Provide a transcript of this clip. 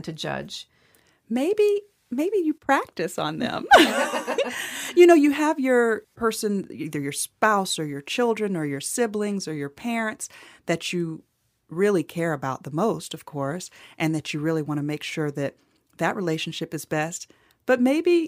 to judge? Maybe maybe you practice on them. you know, you have your person, either your spouse or your children or your siblings or your parents that you really care about the most, of course, and that you really want to make sure that that relationship is best. But maybe